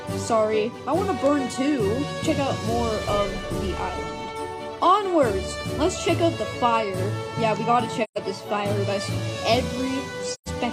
Sorry. I want to burn too. Check out more of the island. Onwards! Let's check out the fire. Yeah, we gotta check out this fire. That's every speck